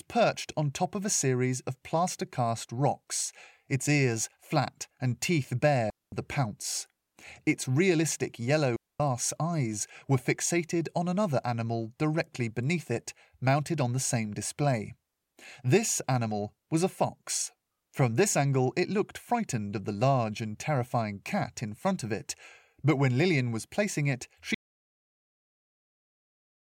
perched on top of a series of plaster cast rocks, its ears flat and teeth bared the pounce. Its realistic yellow glass eyes were fixated on another animal directly beneath it, mounted on the same display. This animal was a fox. From this angle, it looked frightened of the large and terrifying cat in front of it, but when Lillian was placing it, she looked